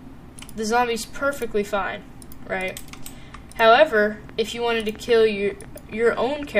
the zombie's perfectly fine, right? However, if you wanted to kill your your own